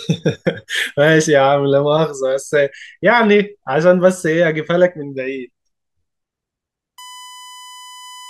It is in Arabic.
ماشي يا عم لا مؤاخذة بس يعني عشان بس ايه اجيبها لك من بعيد